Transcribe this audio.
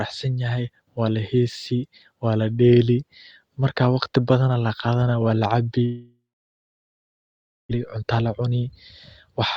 faraxsanahay Wala heesi Wala deeli marka waqdi bathan Aya laqathana Wala cabi cunta Aya